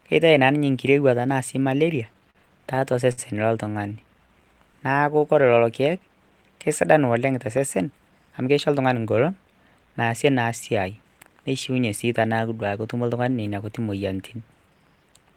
keitai naa ninye nkirewua anaa sii malaria taeatua sesen loltungani naaku kore lelo kiek kesidanu oleng te sesen amu keicho ltungani engolon nasie naa esiaai neishiunye naa sii teneaku duke ketumo ltungani nenia moyiarritin.